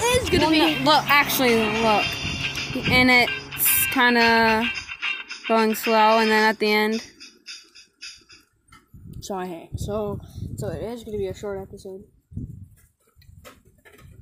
is gonna well, be. No, look, actually, look. And it's kind of going slow, and then at the end. So, hey, so, so it is gonna be a short episode.